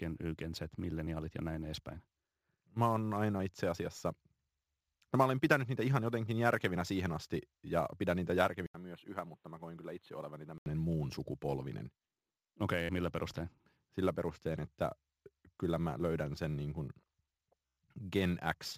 Gen Y, Gen Z, milleniaalit ja näin edespäin. Mä oon aina itse asiassa, no mä olen pitänyt niitä ihan jotenkin järkevinä siihen asti ja pidän niitä järkevinä myös yhä, mutta mä koin kyllä itse olevani tämmöinen muun sukupolvinen. Okei, okay, millä perusteella? sillä perusteen, että kyllä mä löydän sen niin kuin Gen X,